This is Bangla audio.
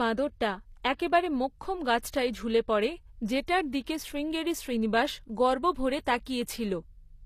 বাঁদরটা, একেবারে মোক্ষম গাছটায় ঝুলে পড়ে, যেটার দিকে শ্রীঙ্গেরি শ্রীনিবাস গর্ব ভরে তাকিয়ে ছিল।